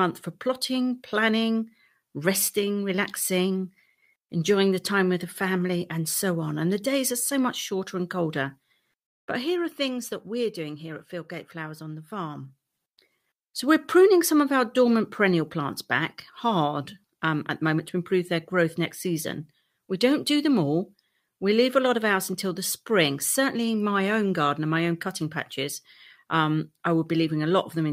month for plotting, planning, resting, relaxing, enjoying the time with the family, and so on. And the days are so much shorter and colder. But here are things that we're doing here at Fieldgate Flowers on the farm. So we're pruning some of our dormant perennial plants back hard um, at the moment to improve their growth next season. We don't do them all. We leave a lot of ours until the spring. Certainly in my own garden and my own cutting patches, um, I will be leaving a lot of them